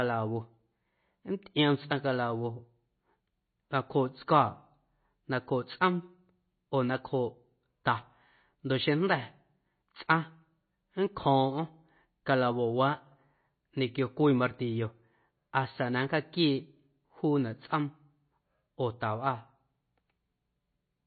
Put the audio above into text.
calawo nntꞌiom tsꞌaⁿ calawo nacjooꞌ tscaaꞌ, nacjooꞌ tsꞌoom oo nacjooꞌ ta ndoꞌ xeⁿjnda̱ tsꞌaⁿ nncjo̱o̱ⁿꞌo̱ⁿ calawowaaꞌ ñquio cwii martillo hasa na nncjaquieeꞌ juunaꞌ tsꞌoom oo tawꞌaa.